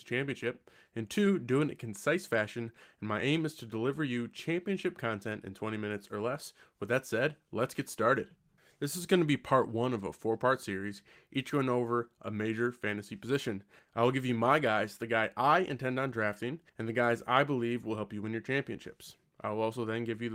championship, and two, do it in a concise fashion. And my aim is to deliver you championship content in 20 minutes or less. With that said, let's get started. This is going to be part one of a four part series, each going over a major fantasy position. I will give you my guys, the guy I intend on drafting, and the guys I believe will help you win your championships. I will also then give you the